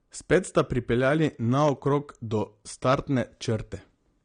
Spet sta pripeljali naokrog do startne črte.